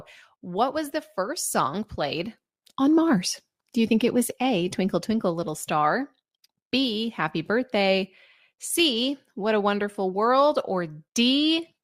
What was the first song played on Mars? Do you think it was A, Twinkle Twinkle Little Star, B, Happy Birthday, C, What a Wonderful World, or D,